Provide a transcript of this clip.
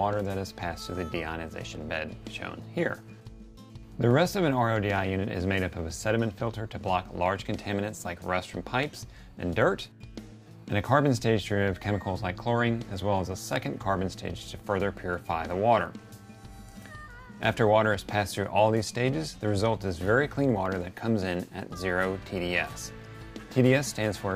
water that has passed through the deionization bed shown here. The rest of an RODI unit is made up of a sediment filter to block large contaminants like rust from pipes and dirt, and a carbon stage to remove chemicals like chlorine, as well as a second carbon stage to further purify the water. After water is passed through all these stages, the result is very clean water that comes in at zero TDS. TDS stands for